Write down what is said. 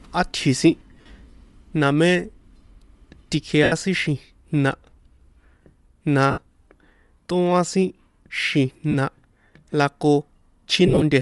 sátsji̱ sin na mé tikjea sin xíjna̱ na tóan sin xi̱jna̱ la ko chíno